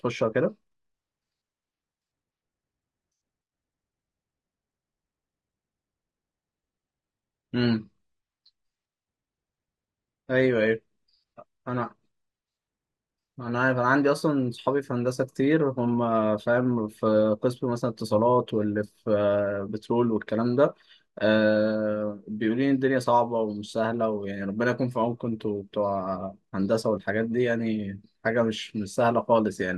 تخشه او كده امم ايوه ايوه انا انا عارف انا عندي اصلا صحابي في هندسه كتير هم فاهم في قسم مثلا اتصالات واللي في آه، بترول والكلام ده أه بيقولوا لي الدنيا صعبه ومش سهله ويعني ربنا يكون في عونكم انتوا بتوع هندسه والحاجات دي يعني حاجه مش مش سهله خالص يعني